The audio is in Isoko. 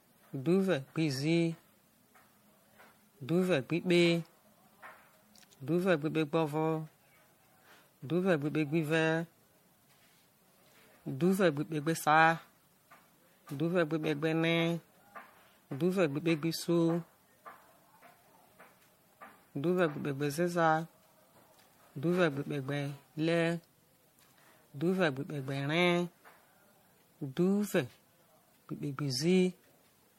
ve gbere udhuve vegbe ikpe gbovo udhu vegbikpe gbesa udhu vegbikpe gbene udhuve gbikpegbise udhuvegbikpe ite udhuvegbikpereze.